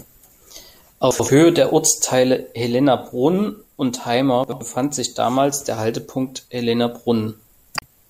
Auf Höhe der Ortsteile Helenabrunn und Heimer befand sich damals der Haltepunkt Helenabrunn.